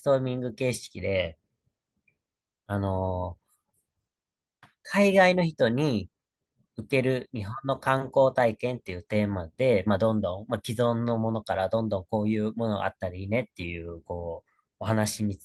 トーミング形式で、あの、海外の人に受ける日本の観光体験っていうテーマで、まあ、どんどん、まあ、既存のものからどんどんこういうものがあったらいいねっていう、こう、お話に